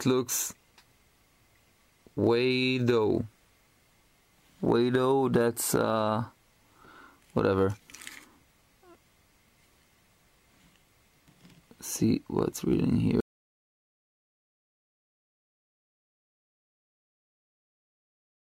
looks way though. way though, that's uh whatever see what's written here. green